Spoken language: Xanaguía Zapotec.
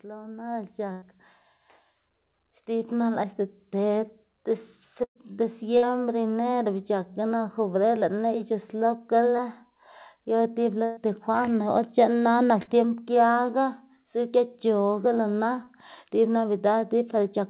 c̲h̲uslo nal c̲h̲ak xdib nal axta ted dis sep disiembr, enero bi c̲h̲ak nal fobrer lëꞌ neꞌy c̲h̲uslokala yor idib lad tijuana or c̲h̲eꞌn na nak tiemb gia ga, zu giac̲h̲o ga luna idib navidad idib pe c̲h̲ak